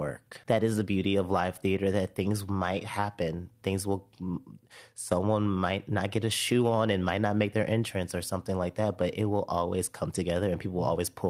work. That is the beauty of live theater that things might happen. Things will someone might not get a shoe on and might not make their entrance or something like that, but it will always come together and people will always pull